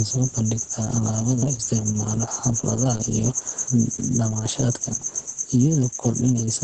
soo bandhigtaa alaabada loo isticmaalo xafladaha iyo damaashaadka, iyadoo kordhinaysa